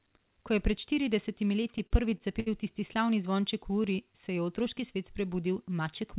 Ko je pred štiridesetimi leti prvič zapel tisti slavni zvonček v uri, se je v otroški svet prebudil Maček